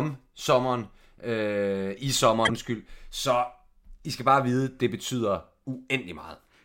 om sommeren, øh, i sommeren, undskyld. Så I skal bare vide, det betyder uendelig meget.